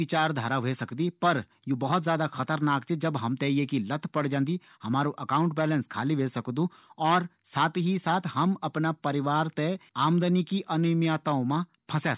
विचारधारा ह्वे सकदी। पर यू बहुत ज्यादा खतरनाक च ज़ब हम थें ईकी लत लग जांदी। हमारु अकॉउंट बैलेंस खाली ह्वे सकदु। और साथ ही हम अपना परिवार थें आमदनी की अनियमितताओं मा फंसे